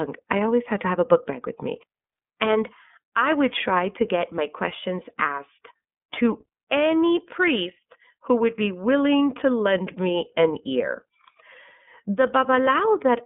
I always had to have a book bag with me. And I would try to get my questions asked to any priest who would be willing to lend me an ear. The babalawo that